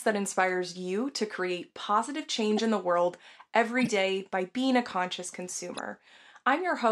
that inspires you to create positive change in the world every day by being a conscious consumer. I'm your